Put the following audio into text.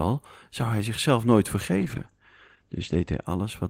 zou hij zichzelf nooit vergeven. Dus deed hij alles wat